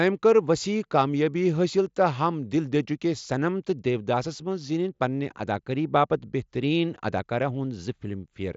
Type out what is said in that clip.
أمۍ کٔر ؤسیع کامیٲبی حٲصِل تہٕ ہم دِل دَے چُکے صنم تہٕ دیوداسَس منٛز زِیٖنِنۍ پنِنہِ اداکٲری باپتھ بہتٔریٖن اداکارہ ہُنٛد زٕ فلم فیئر